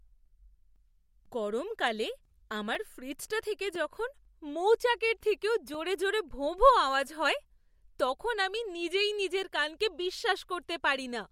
গরমকালে আমার ফ্রিজটা থেকে যখন মৌচাকের থেকেও জোরে জোরে ভোঁভোঁ আওয়াজ হয়, তখন আমি নিজেই নিজের কানকে বিশ্বাস করতে পারি না!